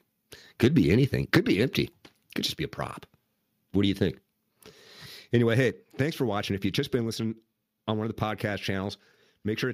Could be anything. Could be empty. Could just be a prop. What do you think? Anyway, hey, thanks for watching. If you've just been listening on one of the podcast channels, make sure to